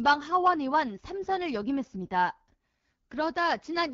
연방 하원 의원 3선을 역임했습니다. 그러다 지난